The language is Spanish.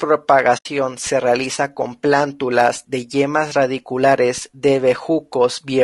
propagación se realiza con plántulas de yemas radiculares de bejucos